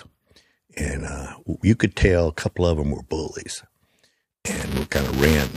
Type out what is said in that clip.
and uh, you could tell a couple of them were bullies and kind of ran